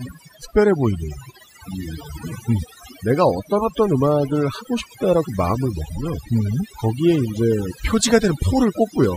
좀 특별해 보이는 이유는 음. 내가 어떤 어떤 음악을 하고 싶다라고 마음을 먹으면 음. 거기에 이제 표지가 되는 포를 꽂고요.